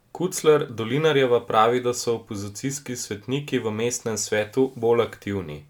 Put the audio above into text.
Kucler Dolinarjeva pravi, da so opozicijski svetniki v mestnem svetu bolj aktivni.